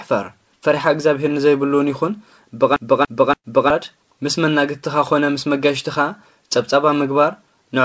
ይትሕፈር ፈሪሓ እግዚኣብሄር ንዘይብሉውን ይኹን ብቕንዕና ምፍራድ ምስ መናግድትኻ ኾነ ምስ መጋሽትኻ ጸብጻባ ምግባር